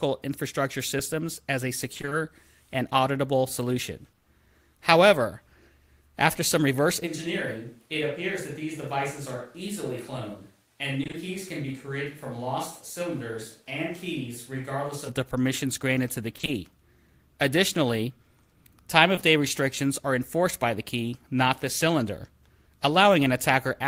infrastructure systems as a secure and auditable solution. However, after some reverse engineering, it appears that these devices are easily cloned and new keys can be created from lost cylinders and keys regardless of the permissions granted to the key. Additionally, Time of day restrictions are enforced by the key, not the cylinder, allowing an attacker